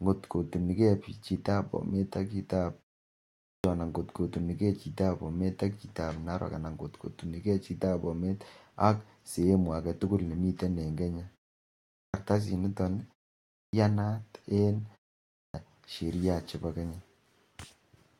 ngot kotunigee chitab Bomet ak chitab anan ngot kotunigee chitab Bomet ak chitab Narok, anan ngot kotunikee chitab Bomet ak sehemu aketugul nemiten en Kenya kartasinito koiyanat en sheria chebo Kenya.